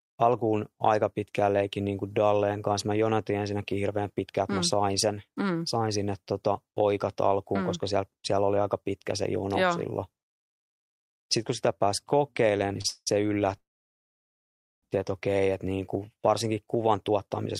alkuun aika pitkällekin niin kuin Dalleen kanssa. Mä jonotin ensinnäkin hirveän pitkään, kun mm. mä sain sen. Mm. Sain sinne tota, oikat alkuun, mm. koska siellä, siellä oli aika pitkä se jono Joo. silloin. Sitten kun sitä pääsi kokeilemaan, niin se yllätti, että okei, että niin kuin, varsinkin kuvan tuottamisessa,